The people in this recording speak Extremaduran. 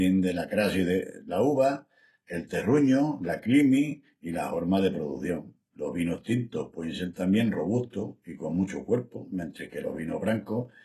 dela crassi dela uva, el terruñu, la climi i la horma de produción. Los vínus tintus puein sel tamién robustus i con muchu cuerpu, mentris que los vínus brancus